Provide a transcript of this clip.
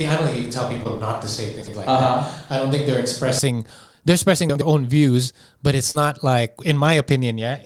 Think, I don't think you could tell people not to say things like uh-huh. that. I don't think they're expressing. They're expressing their own views, but it's not like, in my opinion, yeah,